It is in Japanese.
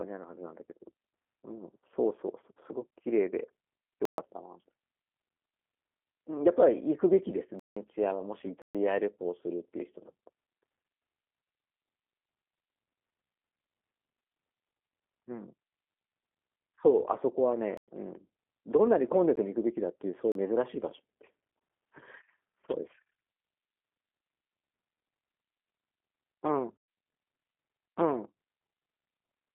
にあるはずなんだけど。うん、そうそうそう、すごく綺麗で、よったな。うんやっぱり行くべきです、ネチアは。もしイタリア旅行するっていう人だったら。うんそう、あそこはね、うん。どんなに混んでても行くべきだっていう、そういう珍しい場所っていう。そうです。うん。うん。